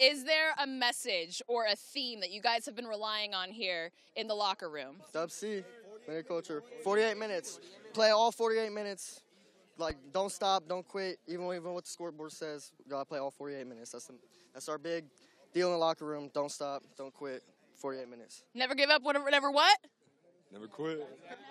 is there a message or a theme that you guys have been relying on here in the locker room? Dub C, minute Culture. 48 minutes. Play all 48 minutes like don't stop, don't quit, even even what the scoreboard says. We gotta play all 48 minutes. That's the, that's our big deal in the locker room. Don't stop, don't quit. 48 minutes. Never give up. Whatever. Never what? Never quit. Never